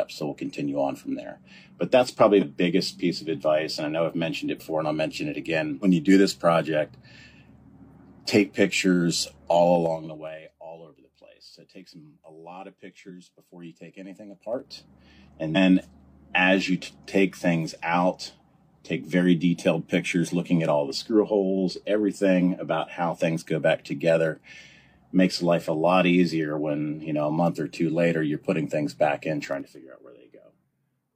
up. So we'll continue on from there. But that's probably biggest piece of advice. And I know I've mentioned it before and I'll mention it again. When you do this project, take pictures all along the way, all over the place. So take some, a lot of pictures before you take anything apart. And then as you take things out, take very detailed pictures looking at all the screw holes, everything about how things go back together. Makes life a lot easier when, you know, a month or two later you're putting things back in trying to figure out where they go.